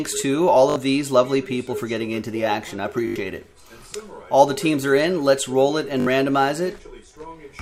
to all of these lovely people for getting into the action. I appreciate it. All the teams are in. Let's roll it and randomize it.